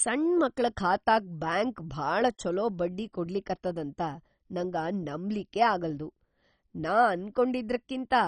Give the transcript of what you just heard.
ಸಣ್‌ ಮಕ್ಳ ಖಾತಾಕ್‌ ಬ್ಯಾಂಕ್ ಭಾಳ ಛೊಲೊ ಬಡ್ಡಿ ಕೊಡ್ಲಿಕತ್ತದಂತ ನಂಗ ನಂಬ್ಲಿಕ್ಕೇ ಆಗಲ್ದು! ನಾ ಅನ್ಕೊಂಡಿದ್ರಕಿಂತಾ